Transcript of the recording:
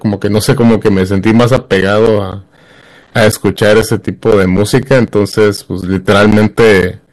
como que no sé, como que me sentí más apegado a, a escuchar ese tipo de música, entonces pues literalmente...